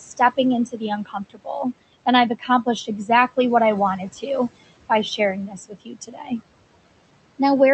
stepping into the uncomfortable, then I've accomplished exactly what I wanted to by sharing this with you today. Now, where